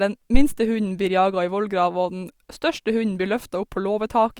Den minste hunden blir jaga i vollgrava og den største hunden blir løfta opp på låvetaket.